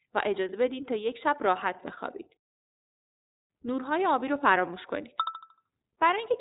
و اجازه بدین تا یک شب راحت بخوابید نورهای آبی رو فراموش کنید برای اینکه